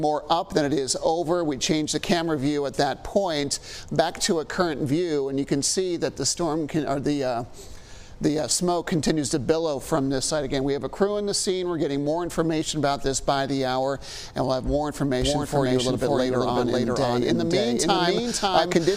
more up than it is over. We changed the camera view at that point back to a current view, and you can see that the storm can, or the uh, the uh, smoke continues to billow from this site. Again, we have a crew in the scene. We're getting more information about this by the hour, and we'll have more information for you a little bit later on in the day. In the meantime, uh, conditions